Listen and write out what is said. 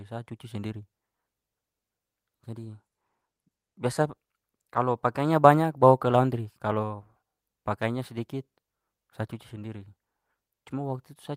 sa cuci sendiri. Jadi biasa kalau pakiannya banyak bawa ke laundry, kalau pakiannya sedikit sa cuci sendiri. Cuma waktu itu sa